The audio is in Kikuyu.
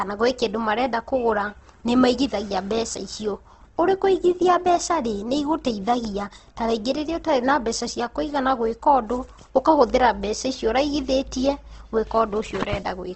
kana gwĩkĩndũ marenda kũgũra nĩmaigithagia mbeca icio. Ũrĩ kũigithia mbeca rĩ, nĩigũteithagia tarĩngĩ rĩrĩa ũtarĩ na mbeca cia kũigana gwika ũndũ ũkahũthira mbeca icio ũraigithĩtie gwĩka ũndũ ũcio ũrenda gwĩka.